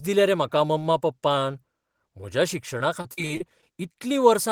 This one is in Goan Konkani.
दिलें रे म्हाका मम्मा पप्पान. म्हज्या शिक्षणाखातीर इतलीं वर्सां